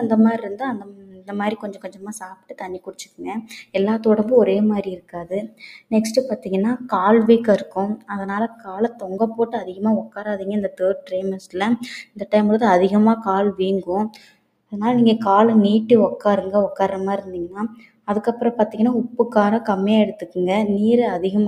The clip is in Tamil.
அந்த மாதிரி இருந்தால் அந்த இந்த மாதிரி கொஞ்சம் கொஞ்சமாக சாப்பிட்டு தண்ணி குடிச்சிக்குங்க எல்லா தொடம்பும் ஒரே மாதிரி இருக்காது நெக்ஸ்ட்டு பார்த்திங்கன்னா கால் வீக்கம் இருக்கும் அதனால் காலை தொங்க போட்டு அதிகமாக உட்காராதீங்க இந்த தேர்ட் ட்ரைமஸ்டில் இந்த டைமில் தான் அதிகமாக கால் வீங்கும் அதனால் நீங்கள் காலை நீட்டி உக்காருங்க உட்கார மாதிரி இருந்தீங்கன்னா அதுக்கப்புறம் பார்த்திங்கன்னா உப்பு காரம் கம்மியாக எடுத்துக்கோங்க நீர் அதிகமாக